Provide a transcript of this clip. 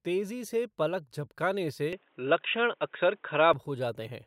तेजी से पलक झपकाने से लक्षण अक्सर खराब हो जाते हैं।